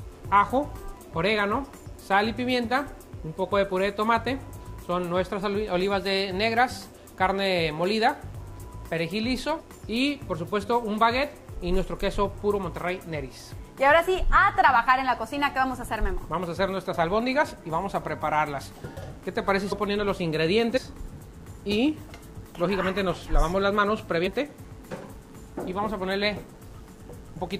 ajo, orégano, sal y pimienta, un poco de puré de tomate, son nuestras olivas de negras, carne molida, perejil liso y por supuesto un baguette y nuestro queso puro Monterrey Neris. Y ahora sí, a trabajar en la cocina, ¿qué vamos a hacer, Memo? Vamos a hacer nuestras albóndigas y vamos a prepararlas. ¿Qué te parece voy poniendo los ingredientes y lógicamente nos lavamos las manos previamente y vamos a ponerle poquito